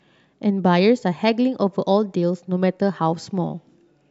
and buyers are haggling over all deals no matter how small